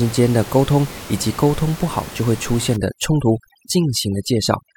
间的沟通，以及沟通不好就会出现的冲突进行了介绍。